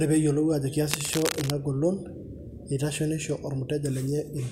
Ore peyiolou ajo kiasisho inagolon, eitasho nesho ormuteja lenye